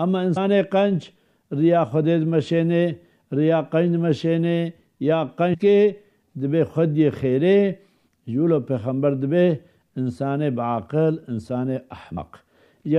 اما انسان قنج ریا خود مشینه ریا قنج مشینه یا قنجت کې دبه خود یې خیره یولو پیغمبر دبه انسان بعقل انسان احمق یا